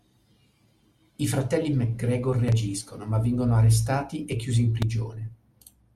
I fratelli MacGregor reagiscono, ma vengono arrestati e chiusi in prigione.